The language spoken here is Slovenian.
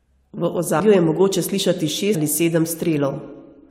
V ozadju je mogoče slišati šest ali sedem strelov.